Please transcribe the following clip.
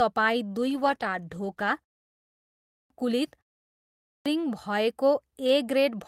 तपाईँ दुईवटा ढोका, वातानुकूलित, फ्लोरिङ भएको ए ग्रेड